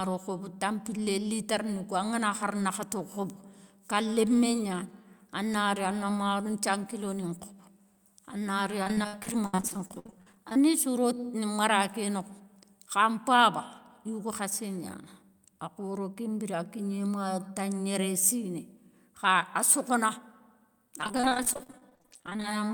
khobo tanpilé litarani kou angana hari nakhato khobo ka lémé gnani, ana ri a na marou nthiankiloni nkhobo, a na ri a na kirmassi nkhobo, a nissou ro mara ké nokho. Kha npaba yougou khassé gnani, a khoro kenbiré a kigné ma tagnéré siné, kha a sokhona, a gana sokho, a na